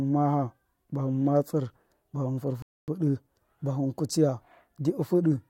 maha, bahṫn matsṫr, bahṫn furfudu, bahṫn kuchiya, dṫbṫn fudu,